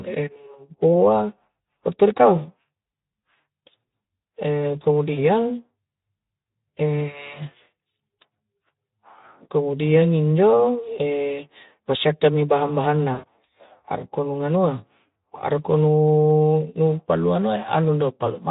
nu lompoa battu ri kau kemudiang kemudiang injo persiapkan mi bahang-bahang na arakko nu nganua arakko nu nu pallu anua anu do pallu